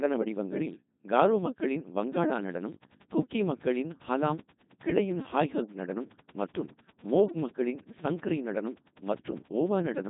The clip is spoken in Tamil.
நடன வடிவங்களில் காரோ மக்களின் வங்காளா நடனம், குக்கி மக்களின் ஹலாம் கிளையின் ஹாய் ஹக் நடனம் மற்றும் மோக் மக்களின் சங்க்ரை நடனம் மற்றும் ஓவா நடனம்